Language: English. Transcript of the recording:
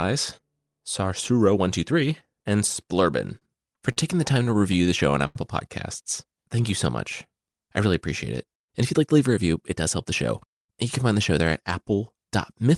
Eyes, Sarsuro123, and Splurbin for taking the time to review the show on Apple Podcasts. Thank you so much. I really appreciate it. And if you'd like to leave a review, it does help the show. You can find the show there at